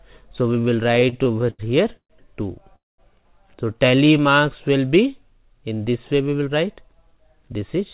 so we will write over here 2 so tally marks will be in this way we will write this is